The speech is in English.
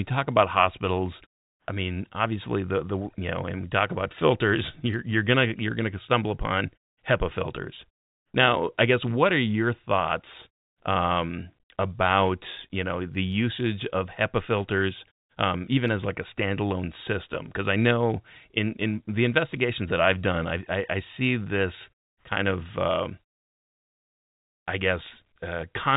talk about hospitals, I mean, obviously the the you know, and we talk about filters. You're you're gonna you're gonna stumble upon HEPA filters. Now, I guess what are your thoughts um, about you know the usage of HEPA filters, um, even as like a standalone system? Because I know in in the investigations that I've done, I I, I see this kind of um, I guess uh,